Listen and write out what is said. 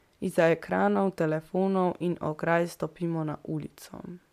Izza ekranov, telefonov in ograj stopimo na ulico.